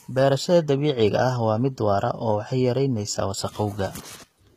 Beerashada dabiiciga ahi waa mid waara oo waxay yaraynaysaa wasakhowga.